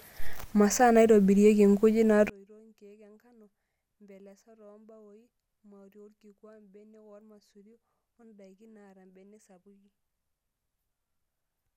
Masaa naitobirieki:Ngujit naatoito, nkiek enkano, mbelesat oombaoi, mauti orkikua, mbenek ormaisuri oo ndaikin naata mbenek sapuki.